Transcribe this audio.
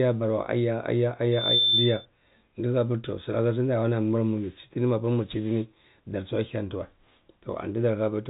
dadiabara wa iya iya iya iya ndya ndihapir toh silaka tida hau namur nimur kayar tsitini, mapur mur tsitini toh dar di ahyantiwa toh anti dar hapir toh